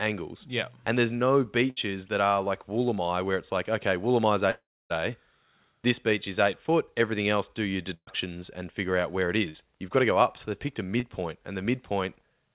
angles. Yeah. And there's no beaches that are like Woolamai where it's like, okay, Woolamai's eight today. This beach is eight foot. Everything else, do your deductions and figure out where it is. You've got to go up. So they picked a midpoint, and the midpoint